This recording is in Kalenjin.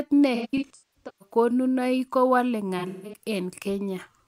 kipcheito konunoik kowale ngalek en kenya